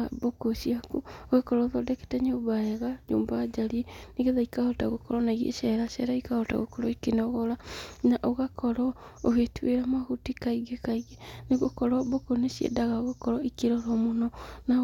mbūkū ciaku, ūgakorwo ūthondeke nyūmba wega, nyūmba njariĩ nĩgetha ikahota gūkorwo ona igĩceracera ikahota gũkorwo ikĩĩnogora. Na ūgakorwo ūgĩtūĩra mahuti kaingĩ kaingĩ nĩgūkorwo mbūkū nĩciendaga gūkorwo ikĩrorwo mūno na